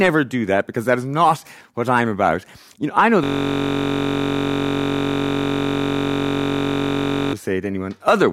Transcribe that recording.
never do that because that is not what I'm about. You know, I know that persuade anyone otherwise.